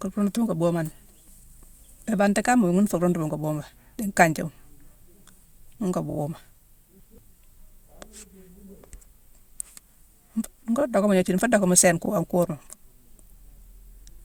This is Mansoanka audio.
nka nruudutuma ngo buumani. Ibantikama, ghune fuu ruuduma go buumé, dii nkanjima. Mune ngo buumé. Ngo docka mo gnooju dé, nfuu docka mo sééne-ngo-an-kuurma.